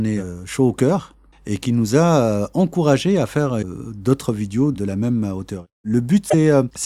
donné chaud au cœur et qui nous a encouragés à faire d'autres vidéos de la même hauteur. Le but, euh, c'est